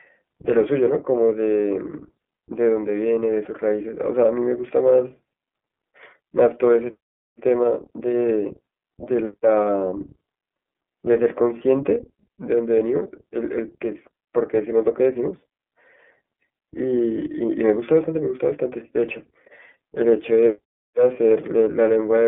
de lo suyo, ¿no? Como de, de dónde viene, de sus raíces. O sea, a mí me gusta más, más todo ese tema de, de la de ser consciente de dónde venimos, el, el que es, por qué decimos lo que decimos. Y, y- y me gusta bastante, me gusta bastante. De hecho, el hecho de hacer le- la lengua de